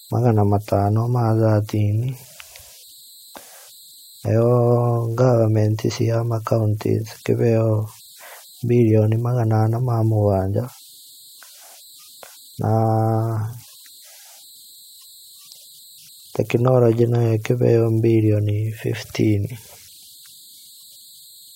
magana matano ma thatini, nayo government cia makaĩntĩ ikĩheo mbirioni magana ana ma mũgwanja na technology nayo ĩkĩheo mbirioni fifteen.